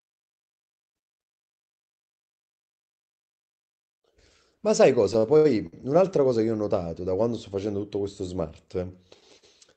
Ma sai cosa? Poi un'altra cosa che ho notato da quando sto facendo tutto questo smart